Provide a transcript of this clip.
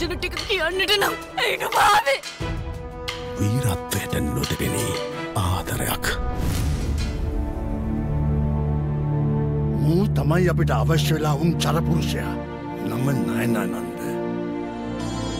ටික කියන්නට නම් ඒක පාවේ වීරත්වයට නොතිබෙනී ආදරයක් මූ තමයි අපිට අවශ්‍ය වෙලා උන් චරපුරුෂයා නම නයනනන්ද හැමදාම